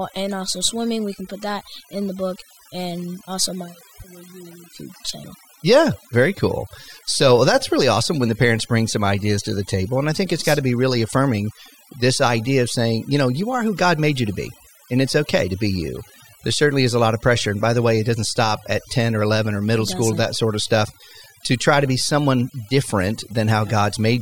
and also swimming we can put that in the book and also my cool youtube channel yeah, very cool. So that's really awesome when the parents bring some ideas to the table. And I think it's got to be really affirming this idea of saying, you know, you are who God made you to be and it's okay to be you. There certainly is a lot of pressure. And by the way, it doesn't stop at 10 or 11 or middle school, that sort of stuff, to try to be someone different than how yeah. God's made